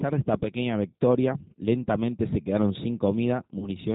de esta pequeña victoria, lentamente se quedaron sin comida, municiones